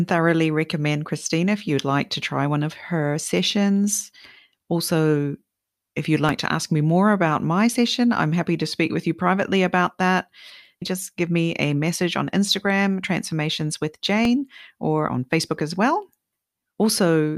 thoroughly recommend Christine if you'd like to try one of her sessions. Also, if you'd like to ask me more about my session, I'm happy to speak with you privately about that just give me a message on Instagram, Transformations with Jane, or on Facebook as well. Also,